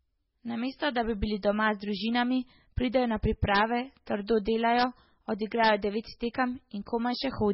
Namesto da bi bili doma z družinami, pridejo na priprave, trdo delajo, odigrajo devet tekem in komaj še